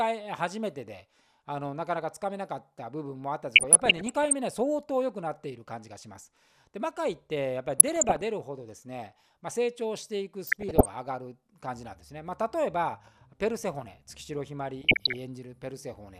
回初めてであのなかなかつかめなかった部分もあったんですけどやっぱりね2回目ね相当良くなっている感じがします。でマカイってやっぱり出れば出るほどですね、まあ、成長していくスピードが上がる感じなんですね。まあ、例えばペルセホネ月城ひまり演じるペルセホネ